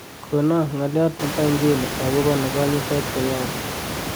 nkonon ng'olyot nebo inguni agopo kegonyotot kenyatta